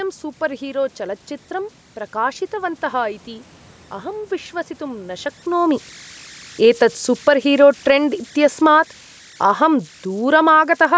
सूपर्हीरोचलच्चित्रं प्रकाशितवन्तः इति अहं विश्वसितुं न शक्नोमि। एतत् सूपर्हीरोट्रेण्ड् इत्यस्मात् अहं दूरम् आगतः